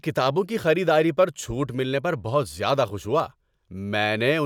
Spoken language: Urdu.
کتابوں کی خریداری پر چھوٹ ملنے پر بہت زیادہ خوش ہوا۔ میں نے ان